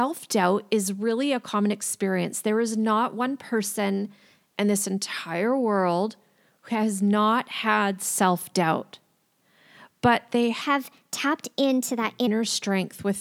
self doubt is really a common experience. There is not one person in this entire world who has not had self doubt, but they have tapped into that inner strength